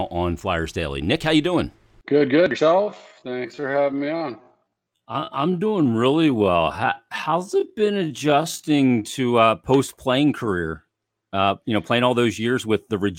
on Flyers Daily. Nick, how you doing? Good, good. Yourself? Thanks for having me on. I'm doing really well. How's it been adjusting to uh, post playing career uh, you know, playing all those years with the